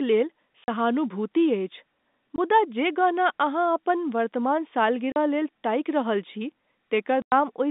लेल सहानुभूति अछि मुदा जे गहना अहाँ अपन वर्तमान सालगिरहलेल ताकि रहल छी तेकर दाम